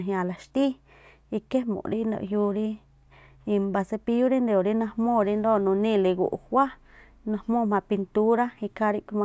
na̱jña̱a̱ꞌla xtíín ikhí ejmu̱ꞌ rí nayoo ríí. I̱mḇa sepilló rí ndeyo̱o̱ rí najmúu̱ ríndoo̱ nuníi̱-le guꞌjuá, |najmúu̱ jma̱a pinturá ikhaa ríꞌkhui̱